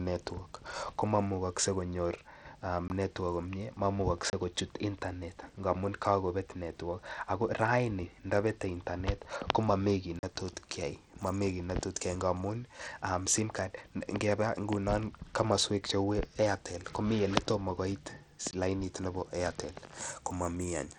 network ko maimugoksei konyor network komie ak maimuche kochut internet amun kakobet network ago raini ndabete internet ko Mami kit ne tot keyai ngamun simcard ngebe ngunon komoswek cheu airtel komiten Ole tomo koit lainit ko Mami network